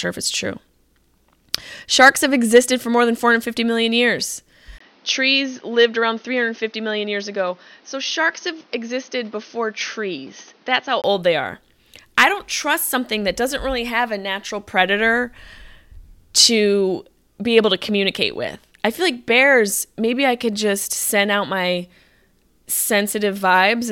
sure if it's true. Sharks have existed for more than 450 million years. Trees lived around 350 million years ago. So sharks have existed before trees. That's how old they are. I don't trust something that doesn't really have a natural predator to be able to communicate with. I feel like bears, maybe I could just send out my sensitive vibes